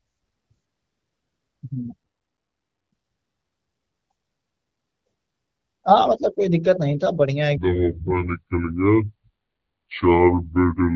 हम्म। हाँ मतलब कोई दिक्कत नहीं था बढ़िया एकदम अपना निकल गया चार बेड